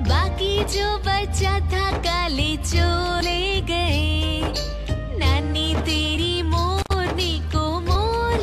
बाकी जो बचा था काले चोर ले